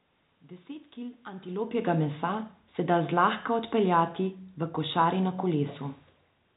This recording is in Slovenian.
Deset kil antilopjega mesa se da zlahka odpeljati v košari na kolesu.